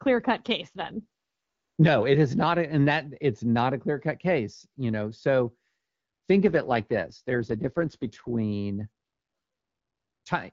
clear cut case then. No, it is not, a, and that it's not a clear cut case. You know, so think of it like this: there's a difference between. Eh,